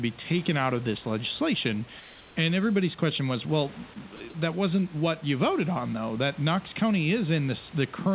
be taken out of this legislation. And everybody's question was, well, that wasn't what you voted on, though. That Knox County is in this the current